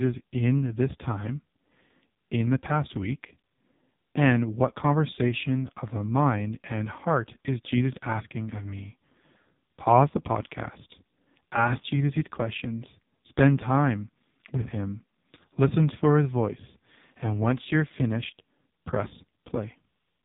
in this time, in the past week? And what conversation of the mind and heart is Jesus asking of me? Pause the podcast, ask Jesus these questions, spend time with him, listen for his voice, and once you're finished, press play.